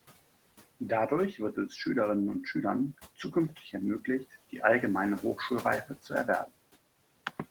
Dadurch wird es Schülerinnen und Schülern zukünftig ermöglicht, die Allgemeine Hochschulreife zu erwerben.